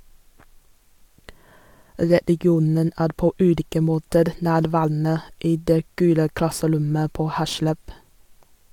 Religionen er på ulike måter nærværende i det gule klasserommet på Hersleb.